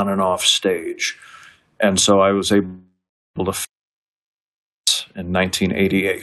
and off stage, and so I was able to in 1988.